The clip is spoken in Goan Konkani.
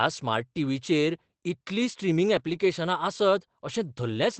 स्मार्ट टीव्हीचेर इतलीं स्ट्रीमिंग ऍप्लिकेशनां आसत अशें धल्लेंच